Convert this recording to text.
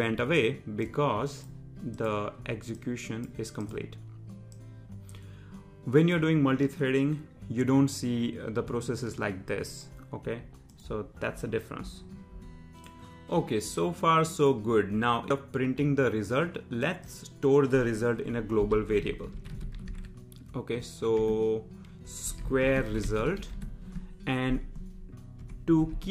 went away because the execution is complete when you're doing multi-threading, you don't see uh, the processes like this, okay? So that's the difference. Okay, so far so good. Now of printing the result, let's store the result in a global variable. Okay, so square result and to